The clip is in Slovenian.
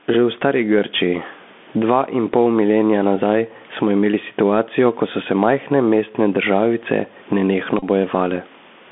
Že v stari Grčiji, dva in pol milenija nazaj, smo imeli situacijo, ko se se majhne mestne državice nenehno bojevale.